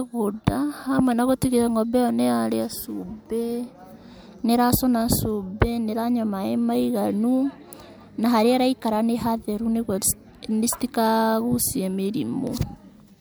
mĩgũnda, hamwe na gũtigĩrĩra ng'ombe ĩyo nĩ yarĩa cumbĩ, nĩ ĩracũna cumbĩ, nĩ ĩranyua maĩ maiganu, na harĩa ĩraikara nĩ hatheru, nĩguo citikagucie mĩrimũ.